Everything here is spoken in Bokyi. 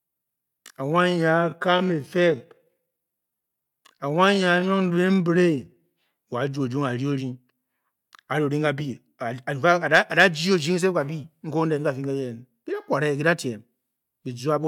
Anwa nyi nyi a-kam efeb, Anwa nyi nyi anyung bembire wo a-ju, o-jung a-rdi o-rding-a ri o-jing kabyi a-da jii o-jing sef kabyi nke, oned nke ka fě nke yen, ki daa-kware, kida-tiem, bi zuu abuo